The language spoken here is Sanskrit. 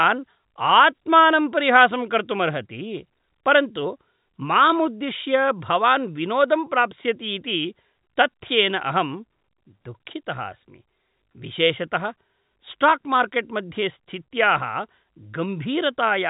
आत्मानं परिहासं कर्तुमर्हति, परन्तु माम् उद्दिश्य भवान् विनोदं प्राप्स्यति इति तथ्येन अहं दुःखितः अस्मि, विशेषतः स्टाक् मार्केट् मध्ये स्थित्याः गम्भीरतायाः